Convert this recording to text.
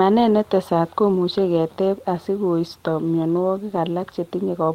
Pimanet netesat komuch keteb asikoisto myonwogik alak chetinye